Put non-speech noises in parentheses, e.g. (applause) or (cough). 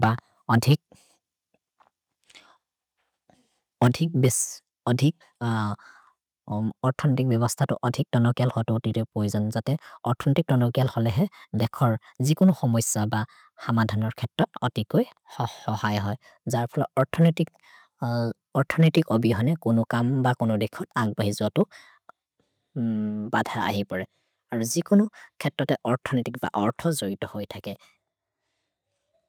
ब औथेन्तिच् (hesitation) भिबस्ततु अतिक् तनक्यल् होतु अतिरे पैजन् जते औथेन्तिच् तनक्यल् हलहे देखर् जिकुनो होमोइस ब हमधनर् खेतत् अतिक् होइ हहि है। जर फोल औथेन्तिच् अभि हने कोनो कम् ब कोनो देख आन्क् बहि जोतो (hesitation) बध आहि परे। और् जिकुनो खेतत् औथेन्तिच् ब ओर्थो जोइ तो होइ थगे।